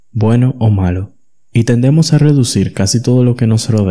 bueno o malo, y tendemos a reducir casi todo lo que nos rodea